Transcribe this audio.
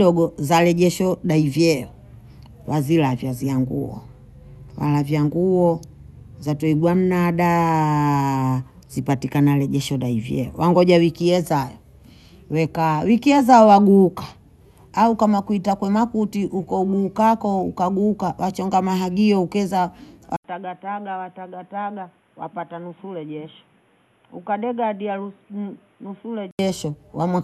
kidogo za rejesho daivyee, wazilavya ziya nguo, walavya nguo, zatiigwa mnadaaaa zipatikana rejesho daivyee, wangojea wiki ezao, wekaa wiki ezao waguuka, au kama kuita kwema kuti, huko uguukako, ukaguka wachonga mahagio ukeza watagataga watagataga wapata nusu rejesho, ukadegadi harus mu- nusu rejesho wamweka